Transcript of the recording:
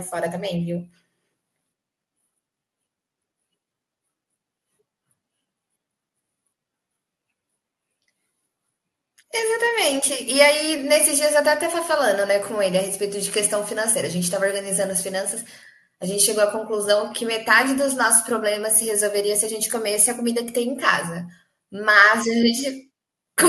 fora também, viu? Exatamente. E aí, nesses dias, eu até estava falando né, com ele a respeito de questão financeira. A gente estava organizando as finanças. A gente chegou à conclusão que metade dos nossos problemas se resolveria se a gente comesse a comida que tem em casa. Mas a gente